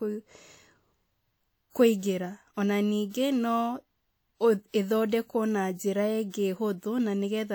kũ kũingĩra. Ona ningĩ, no ũ ĩthondekwo na njĩra ĩngĩ hũthũ, na nĩgetha